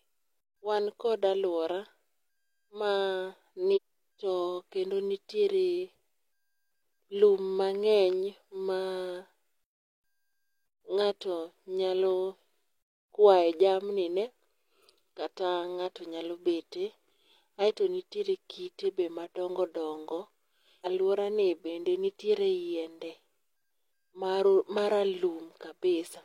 wan kod alwora ma to kendo nitiere lum mang'eny ma ng'ato nyalo kwaye jamni ne, kata ng'ato nyalo bete. Aeto nitiere kite bende madongo dongo. Alwora ni bende nitiere yiende ma ma ralum kabisa.